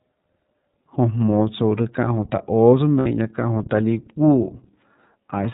jonã jmonå tsouã raâ çáhã jonã taã óâ tsùà meinhâ guiaâ çáhã jonã taã líã guè ainê